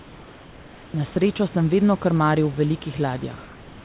Na srečo sem vedno krmaril v velikih ladjah.